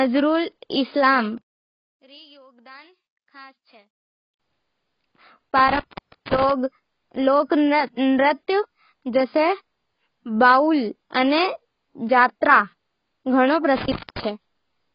नजरुल इस्लाम रो योगदान खास छे। लोक नृत्य, जैसे बाऊल अने जात्रा, घणो छे।